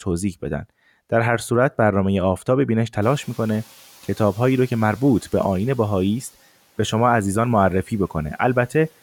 توضیح بدن در هر صورت برنامه آفتاب بینش تلاش میکنه کتابهایی رو که مربوط به آین بهایی است به شما عزیزان معرفی بکنه البته